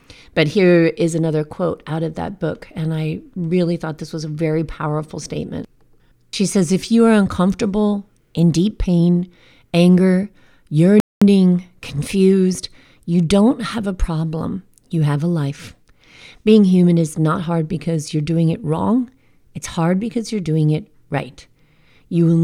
But here is another quote out of that book. And I really thought this was a very powerful statement. She says, If you are uncomfortable, in deep pain, anger, yearning, confused, you don't have a problem, you have a life. Being human is not hard because you're doing it wrong. It's hard because you're doing it right. You will